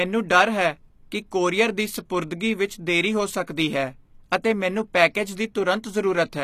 ਮੈਨੂੰ ਡਰ ਹੈ ਕਿ ਕੋਰੀਅਰ ਦੀ ਸਪੁਰਦਗੀ ਵਿੱਚ ਦੇਰੀ ਹੋ ਸਕਦੀ ਹੈ, ਅਤੇ ਮੈਨੂੰ ਪੈਕੇਜ ਦੀ ਤੁਰੰਤ ਜ਼ਰੂਰਤ